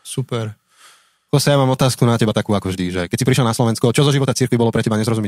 Super. Kose, já mám otázku na teba takú jako vždy, že keď si přišel na Slovensko, čo zo života církvy bolo pre teba nezrozumitelné?